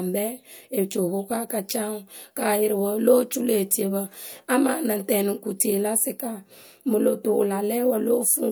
ŋkpɛ e ci o po ko a ka caa ŋwǝ kɨ ayɩrɩ wɔɔ lóo culu etiepǝ amaa lǝŋ tɛɛnɩ ŋ ku tie la sɩka mǝŋ lö tu wǝ la lɛ wǝǝ, lóo fuu ŋ